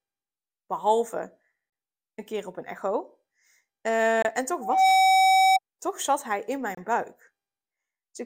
Behalve een keer op een echo. Eh, en toch was hij er. Toch zat hij in mijn buik. Dus